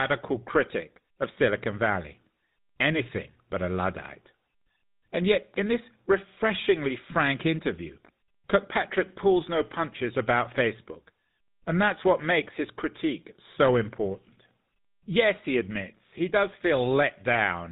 radical critic of Silicon Valley, anything but a Luddite. And yet, in this refreshingly frank interview, Kirkpatrick pulls no punches about Facebook, and that's what makes his critique so important. Yes, he admits, he does feel let down,